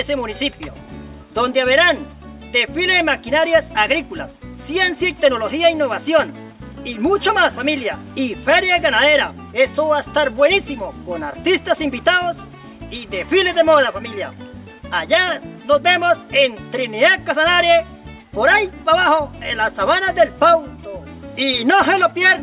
ese municipio, donde verán desfiles de maquinarias agrícolas, ciencia y tecnología e innovación, y mucho más familia, y feria ganadera. Esto va a estar buenísimo, con artistas invitados y desfiles de moda familia. Allá nos vemos en Trinidad Casanare, por ahí para abajo, en las sabanas del Pauto. Y no se lo pierda,